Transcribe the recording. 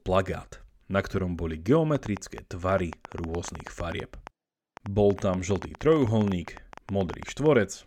plagát, na ktorom boli geometrické tvary rôznych farieb. Bol tam žltý trojuholník, modrý štvorec